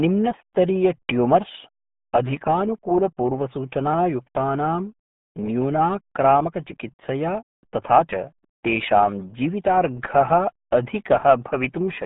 निम्नस्तरीयट्यूमर्स्, अधिकानुकूलपूर्वसूचनायुक्तानां, न्यूनाक्रामकचिकित्सया, तथा च तेषां जीवितार्घः अधिकः भवितुं